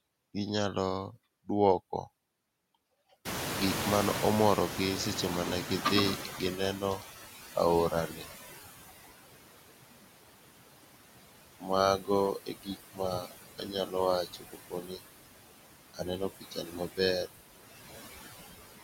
ginyalo dwoko gik mane omorogi seche mane gidhi gineno aorani. Mago e gik ma anyalo wacho koponi aneno pichani maber.